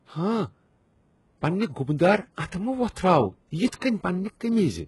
ہان۔ پننہِ گُمہٕ دار اتھہٕ مہٕ ووٚتھراو یِتھ كٕنۍ پننہِ قمیضہ۔